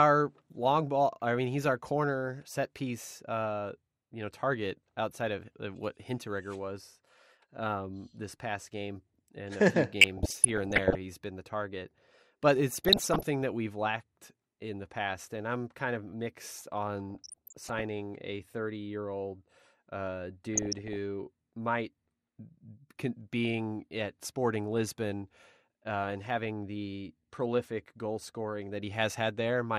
our long ball. I mean, he's our corner set piece, uh, you know, target outside of what Hinteregger was, um, this past game and a few games here and there. He's been the target, but it's been something that we've lacked in the past, and I'm kind of mixed on signing a 30 year old uh, dude who might being at Sporting Lisbon uh, and having the prolific goal scoring that he has had there might